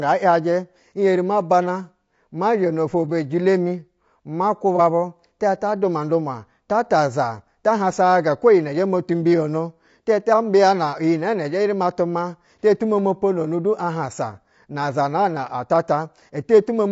nga yajɛ nyeri ma bana ma zha no ofuwo biyojilo mi makuba bu ti zhe ta ɗunua tata aza ta hansa gaga hu yina zhe mot u mbuyono ti zhe ta mbiyana iyi eri ma tu ma ti ɛhe tu momo pono nu du a hansa a za nana ata ta eti eritu momo